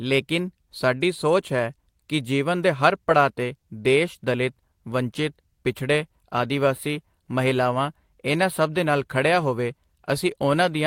ਲੇਕਿਨ, ਸਾਡੀ ਸੋਚ ਹੈ ਕਿ ਜੀਵਨ ਦੇ ਹਰ ਪੜਾਅ ਤੇ ਦੇਸ਼ ਦਲਿਤ, ਵੰਚਿਤ, ਪਿਛੜੇ, ਆਦਿਵਾਸੀ, ਮਹਿਲਾਵਾਂ ਇਨ੍ਹਾਂ ਸਭ ਦੇ ਨਾਲ ਖੜਿਆ ਹੋਵੇ, ਅਸੀਂ ਉਨ੍ਹਾਂ ਦੀਆਂ